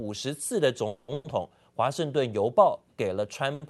五十次的总统，《华盛顿邮报》给了川